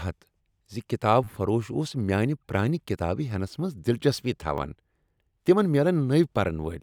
راحت ز کتاب فروش اوس میانِہ پرانِہ کتابہٕ ہینس منٛز دلچسپی تھاوان۔ تمن میلن نوۍ پرن وٲلۍ۔